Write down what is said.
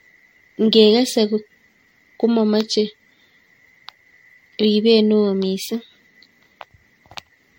ngekese komamache ribet neoo miising'